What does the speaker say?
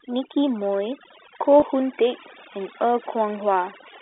Nicky Moey Koh Hoon Teck and Er Kwong Wah